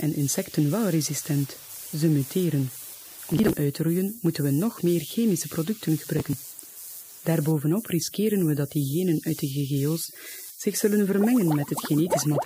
en insecten wel resistent. Ze muteren. Om die dan uit te roeien, moeten we nog meer chemische producten gebruiken. Daarbovenop riskeren we dat die genen uit de GGO's zich zullen vermengen met het genetisch